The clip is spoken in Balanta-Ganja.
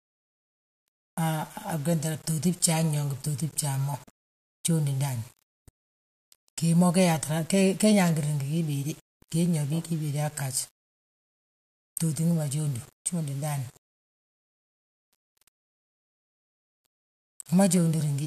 btooti bjaan yo, ngi btooti bjaan mo, bjoondi ndaani, gii mo ge nñaangír ngi wii béede, gin yo gii béedaa ggaaj. Btootim bima jóondi, gjóondi ndaani, wima jóondirin gí,